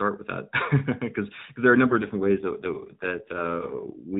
start with that because there are a number of different ways that that, that uh, we